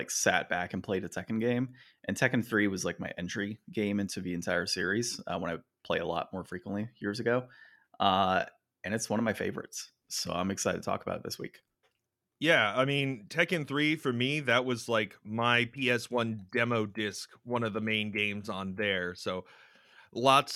sat back and played a Tekken game. And Tekken 3 was like my entry game into the entire series uh, when I play a lot more frequently years ago. Uh, and it's one of my favorites. So I'm excited to talk about it this week. Yeah, I mean, Tekken 3 for me, that was like my PS1 demo disc, one of the main games on there. So lots